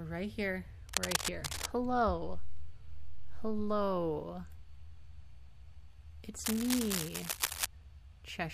right here. Right here. Hello. Hello. It's me, Cheshire